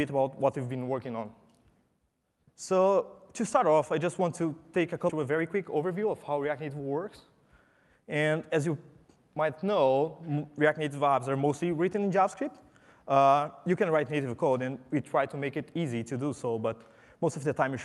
bit about what we've been working on. So to start off, I just want to take a couple through a very quick overview of how React Native works. And as you might know, React Native apps are mostly written in JavaScript, uh, you can write native code, and we try to make it easy to do so, but most of the time you